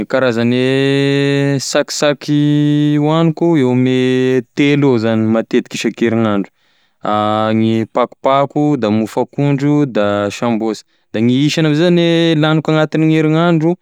karazane sakisaky hoaniko eo ame telo eo zany ny matetiky isan-kerignandro gne pakopako, da mofo akondro da sambosy da gn'isany amzay zany laniko agnatign'herignandro